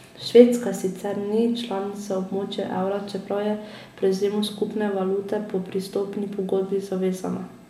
Švedska sicer ni članica območja evra, čeprav je prevzemu skupne valute po pristopni pogodbi zavezana.